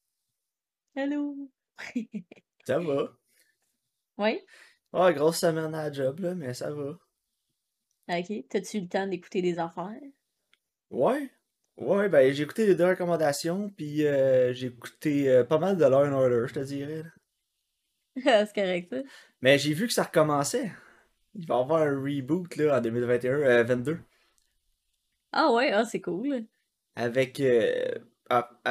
Allô! ça va? Oui? Ah, oh, grosse semaine à la job, là, mais ça va. OK. T'as-tu eu le temps d'écouter des affaires? Ouais. Ouais, ben j'ai écouté les deux recommandations, puis euh, j'ai écouté euh, pas mal de Law Order, je te dirais. Ah, c'est correct, ça. Mais j'ai vu que ça recommençait. Il va y avoir un reboot là, en 2021, euh, 22. Ah ouais, ah, c'est cool. Avec, euh, ah,